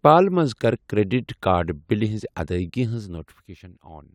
پال منٛز کَر credit card بِلہِ ہٕنز ادٲیگی ہٕنٛز نوٹفکیشن آن۔